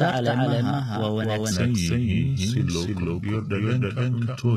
Khudaarta caleemaha waa wanaagsan yihiin si loo kordhiyo dhadhanka